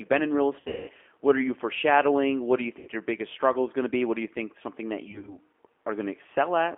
you've been in real estate? What are you foreshadowing? What do you think your biggest struggle is going to be? What do you think something that you are going to excel at?